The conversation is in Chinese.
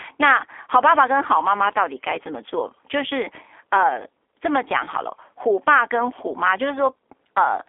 那好爸爸跟好妈妈到底该怎么做？就是呃，这么讲好了，虎爸跟虎妈，就是说呃，